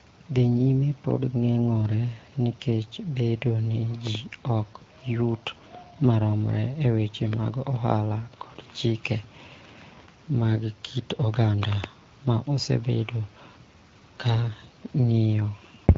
Dhi nyime pod geng�ore nikech bedo ni ji ok yuti maromre e weche mag ohala kod chike mag kit oganda ma osebedo ka ng�iyo.